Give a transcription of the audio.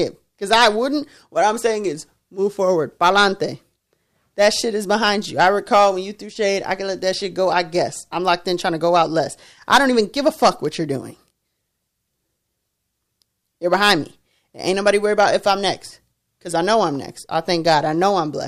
because I wouldn't. What I'm saying is move forward, palante. That shit is behind you. I recall when you threw shade, I can let that shit go, I guess. I'm locked in trying to go out less. I don't even give a fuck what you're doing. You're behind me. Ain't nobody worry about if I'm next. Because I know I'm next. I thank God. I know I'm blessed.